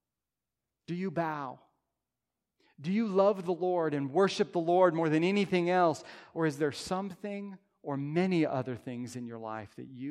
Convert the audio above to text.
Do you bow? Do you love the Lord and worship the Lord more than anything else? Or is there something or many other things in your life that